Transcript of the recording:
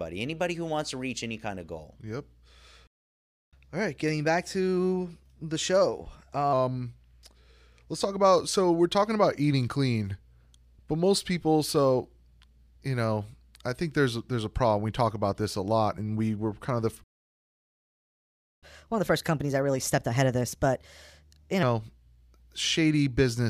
Anybody who wants to reach any kind of goal. Yep. All right, getting back to the show. Um, let's talk about. So we're talking about eating clean, but most people, so you know, I think there's there's a problem. We talk about this a lot, and we were kind of the one of the first companies that really stepped ahead of this. But you know, shady business